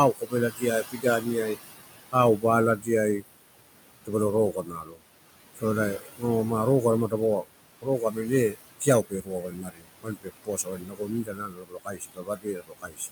au kopeladia, pidiania, aubaladia dipole roga nalo, so elai ma roga, dapau ma roga amini eh kiau pe irua waini. Mari wain pe poposa wain nida elai dapalo kasi